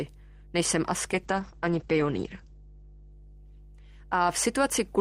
Nejsem asketa ani pionýr. A v situaci